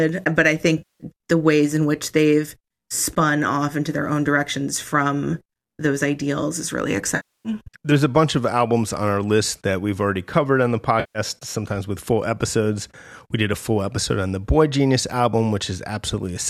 but I think the ways in which they've spun off into their own directions from those ideals is really exciting. There's a bunch of albums on our list that we've already covered on the podcast, sometimes with full episodes. We did a full episode on the boygenius album, which is absolutely